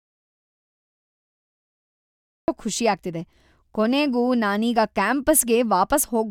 ಖುಷಿ ಆಗ್ತಿದೆ. ಕೊನೆಗೂ ನಾನೀಗ ಕ್ಯಾಂಪಸ್‌ಗೆ ವಾಪಸ್